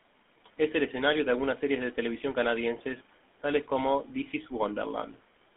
Es el escenario de algunas series de televisión canadienses, tales como "This is Wonderland".